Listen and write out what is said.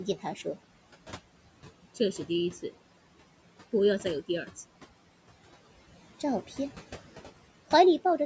见他说：“这是第一次，不要再有第二次。”照片，怀里抱着